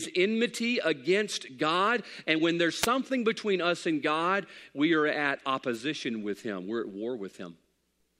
enmity against God. And when there's something between us and God, we are at opposition with Him, we're at war with Him.